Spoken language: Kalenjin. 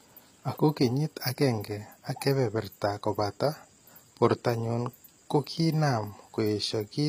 "Ako kenyiit agenge ak kebeberta kobataa , borto nyun kokinaam koyeshaa kiit